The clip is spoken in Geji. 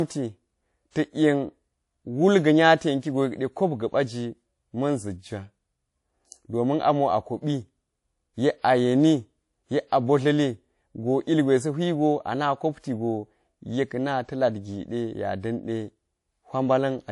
lamti ta̱k yen wul ga̱ nya tenki go yek ka̱n kop ga̱ɓa ma̱n zit ca domin amo a kobi yek ayeni yek a bodlili go ilgwe sa̱ hwigo ana kopti go ana kopti go yek na ta̱lad gi de ya da̱nɗe hwa mbala̱n a